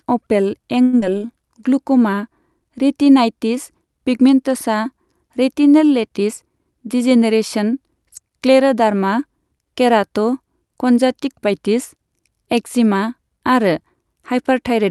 अपेन angle glaucoma, retinitis pigmentosa, retinal lattice degeneration, scleroderma, keratoconjunctivitis, eczema आरो hyperthyroidism